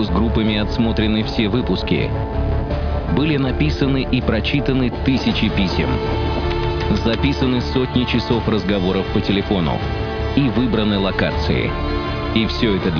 Фокус-группами отсмотрены все выпуски. Были написаны и прочитаны тысячи писем. Записаны сотни часов разговоров по телефону. И выбраны локации. И все это для